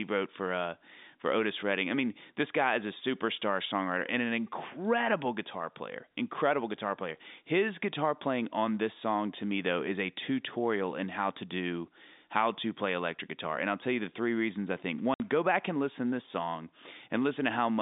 wrote for uh, for Otis Redding. I mean, this guy is a superstar songwriter and an incredible guitar player. Incredible guitar player. His guitar playing on this song to me though is a tutorial in how to do how to play electric guitar. And I'll tell you the three reasons I think. One, go back and listen this song and listen to how